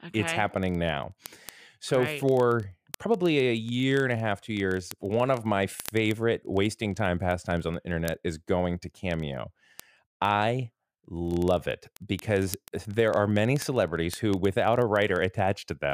okay. it's happening now. So right. for probably a year and a half, two years, one of my favorite wasting time pastimes on the internet is going to Cameo. I love it because there are many celebrities who, without a writer attached to them,